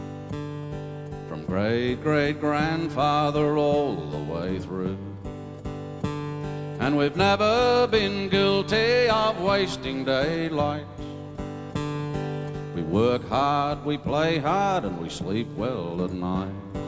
From great great grandfather all the way through. And we've never been guilty of wasting daylight. We work hard, we play hard, and we sleep well at night.